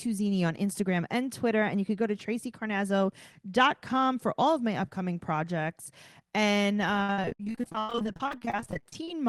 Tuzzini on Instagram and Twitter. And you could go to traceycarnazzo.com for all of my upcoming projects. And uh, you could follow the podcast at Teen